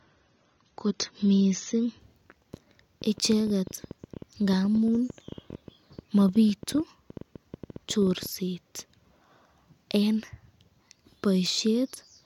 kot missing icheket ngamun mabitu chorset eng boisyet